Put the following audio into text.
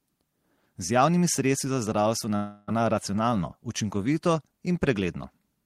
Z javnimi sredstvi za zdravstvo ravna racionalno, učinkovito in pregledno.